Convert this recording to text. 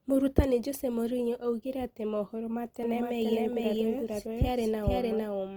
Mũrutani Jose Mourinho augire ati mohoro ma tene migie nguraro iyo citiari na uma